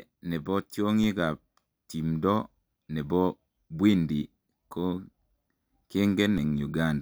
ne bo tiong'ing ab timdo ne bo Bwindi ko kengen eng Uganda.